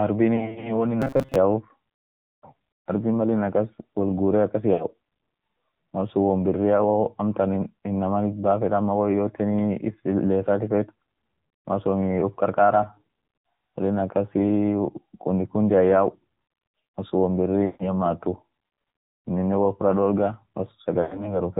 arbinii wonin akas yauf, arbin mal in akas wolgure akas yau malsun won biria wo amtan inaman itbafet ama won yoyoote is lesati feet malsunii uf karkara malin akasii kundi kundi yau malsun won birin hihammatu ininen wo uffira dorga sagalenen garum